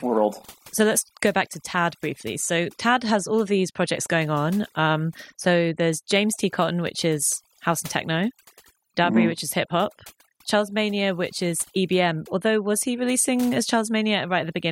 world. So let's go back to TAD briefly. So TAD has all of these projects going on. Um, so there's James T. Cotton, which is house and techno, Dabrye, mm. which is hip hop, Charles Manier, which is EBM. Although was he releasing as Charles Manier right at the beginning?